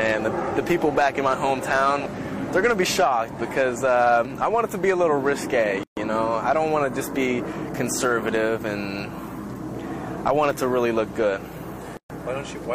man, the, the people back in my hometown, they're gonna be shocked because uh, I want it to be a little risque, you know. I don't want to just be conservative, and I want it to really look good. Why don't you? Why